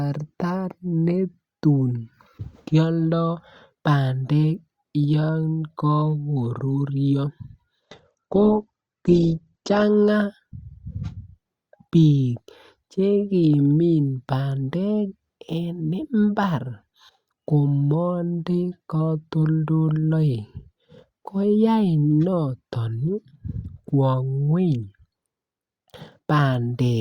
ne tun kialdo bandek yon kagoruryo ko kichanga bik Che kimin bandek en mbar komonde katoldoleywek koyai noton kwo ngwony bandek